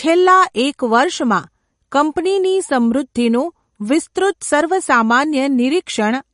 છેલ્લા એક વર્ષમાં કંપનીની સમૃદ્ધિનું વિસ્તૃત સર્વસામાન્ય નિરીક્ષણ